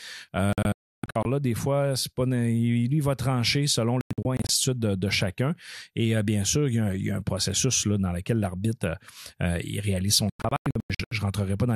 puis encore là, des fois, pas, lui il va trancher selon les droits et ainsi de, chacun. Et bien sûr, il y a un, processus là, dans dans laquelle l'arbitre euh, euh, réalise son travail, mais je ne rentrerai pas dans